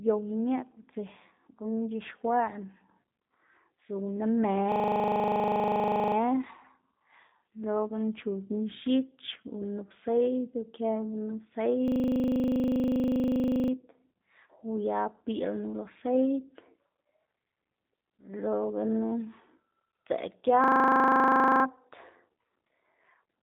uyowná ñaꞌg udze, guꞌn uc̲h̲ixkwaꞌná zuwná më uyelogana uchugná x̱ich uguná nup seid ukë gunu seid, uyab biꞌl knu lo seid uyelogana sdzëꞌ giat,